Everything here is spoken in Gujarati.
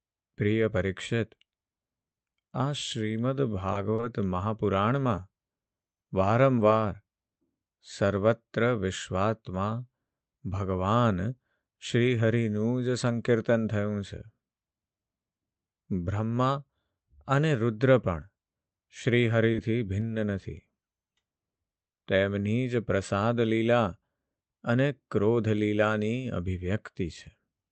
પ્રિય પરીક્ષિત આ શ્રીમદ ભાગવત મહાપુરાણમાં વારંવાર સર્વત્ર વિશ્વાત્મા ભગવાન શ્રીહરિનું જ સંકીર્તન થયું છે બ્રહ્મા અને રુદ્ર પણ શ્રીહરિથી ભિન્ન નથી તેમની જ પ્રસાદ લીલા અને ક્રોધ લીલાની અભિવ્યક્તિ છે